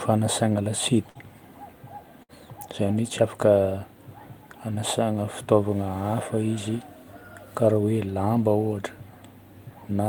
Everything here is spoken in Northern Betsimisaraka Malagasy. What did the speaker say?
fagnasana lasiety. Zagny hoe tsy afaka agnasana fitaovagna hafa izy karaha hoe lamba ôhatra, na